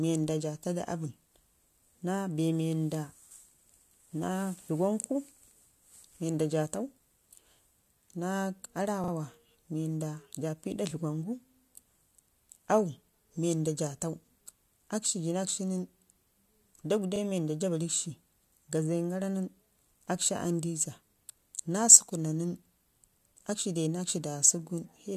mii wanda jaa taddu aabən naa bee mii wanda naa dləgonku wanda jaa tau, naa aarrawa mi wanda jaa pii ii ɗa aabəngu aau mii wanda jaa tau akshi jinakshi nən dagda wanda jaa barrikshi gazən gara nən akshi aa nii disa naa bəkkuna nən, akshi denakshi da aasəkgun sai